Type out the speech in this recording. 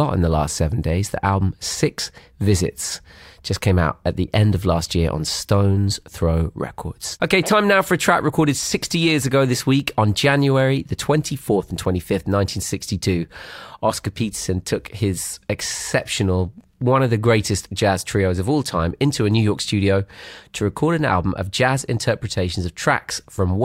lot in the last seven days. The album Six Visits just came out at the end of last year on Stones Throw Records. Okay, time now for a track recorded 60 years ago this week on January the 24th and 25th, 1962. Oscar Peterson took his exceptional one of the greatest jazz trios of all time into a New York studio to record an album of jazz interpretations of tracks from